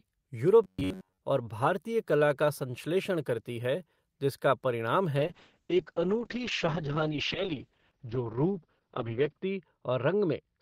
यूरोपीय और भारतीय कला का संश्लेषण करती है, जिसका परिणाम है एक अनूठी शाहजहानी शैली, जो रूप, अभिव्यक्ति और रंग में